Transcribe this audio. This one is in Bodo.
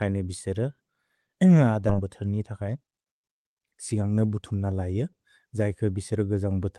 क्सय्ने विसेर, न्ग् अदर्को गिजन्ग् बतर्नि त क्सय् सिगौन बुतुम् न लैए, जय् के विसेर गिजन्ग्